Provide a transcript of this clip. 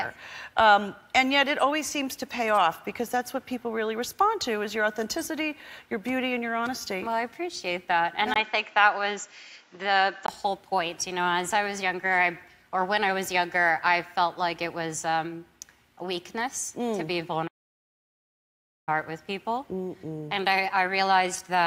Yeah. Um, and yet it always seems to pay off because that's what people really respond to is your authenticity, your beauty, and your honesty. Well, I appreciate that. And yeah. I think that was the, the whole point. You know, as I was younger, I, or when I was younger, I felt like it was, um, weakness mm. to be vulnerable heart with people. Mm -mm. And I, I, realized that